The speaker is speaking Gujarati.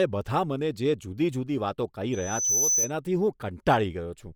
બધા મને જે જુદી જુદી વાતો કહી રહ્યાં છો, તેનાથી હું કંટાળી ગયો છું.